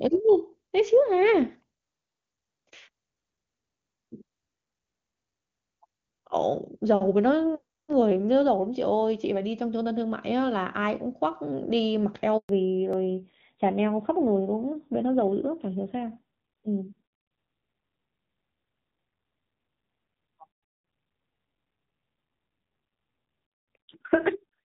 Ừ, tí xíu à. Ồ, giàu với nó người nó giàu lắm chị ơi, chị phải đi trong trung tâm thương mại á, là ai cũng khoác đi mặc eo LV rồi Chanel khắp người luôn á, bên nó giàu dữ lắm chẳng hiểu sao. Ừ.